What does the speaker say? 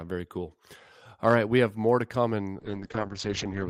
very cool. All right, we have more to come in, in the conversation here